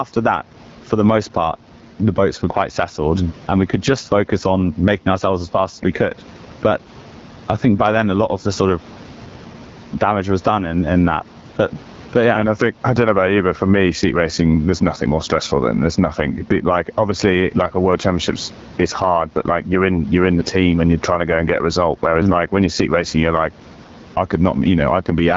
after that, for the most part, the boats were quite settled and we could just focus on making ourselves as fast as we could. But I think by then a lot of the sort of damage was done in, in that. But but yeah. And I think I don't know about you, but for me, seat racing, there's nothing more stressful than there's nothing like obviously like a world championships is hard, but like you're in you're in the team and you're trying to go and get a result. Whereas mm-hmm. like when you're seat racing, you're like, I could not you know, I can be